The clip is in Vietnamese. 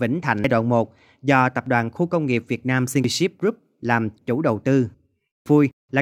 Vĩnh Thạnh đoạn 1 do Tập đoàn Khu công nghiệp Việt Nam Singapore Ship Group làm chủ đầu tư. vui là